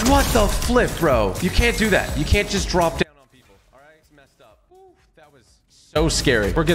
What the flip, bro? You can't do that. You can't just drop down so scary. We're good,